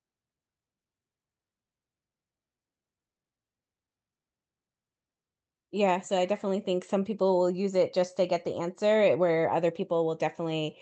Yeah, so I definitely think some people will use it just to get the answer, where other people will definitely